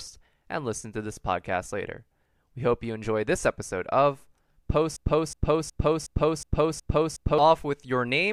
and listen to this podcast later. We hope you enjoy this episode of Post off with your name,